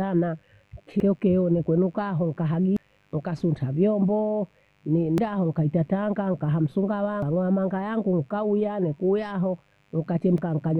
mwedhana chenuka keo keo nekonuka ho ukahagia, ukasunta vyombo. Ne- ne- nenda hoo nkaita Tanga nikaha msunga wangu, nikaloa manga yangu ukauya nekuwiya hoo nkachemsha manga nikanywa